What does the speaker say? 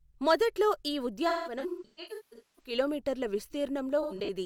మొదట్లో ఈ ఉద్యానవనం ఏడు చదరపు కిలోమీటర్ల విస్తీర్ణంలో ఉండేది.